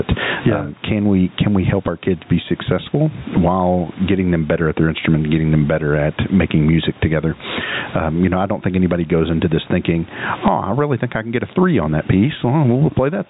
it. Yeah. Um, can we can we help our kids be successful while getting them better at their instrument, getting them better at making music together? Um, you know, I don't think anybody goes into this thinking, "Oh, I really think I can get a three on that piece. Oh, we'll, play that